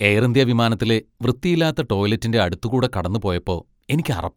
air India വിമാനത്തിലെ വൃത്തിയില്ലാത്ത ടോയ്ലറ്റിന്റെ അടുത്തുകൂടെ കടന്നുപോയപ്പോ എനിക്ക് അറപ്പ്